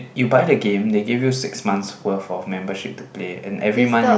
you buy the game they give you six months worth of membership to play and every month